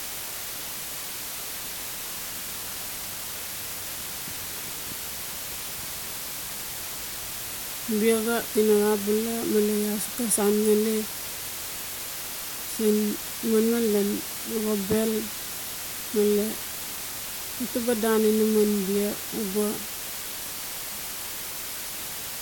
biaxa tinaxa bula male iaa suk xa san ngali siin manmna lan xobel male inaman bia uba-uba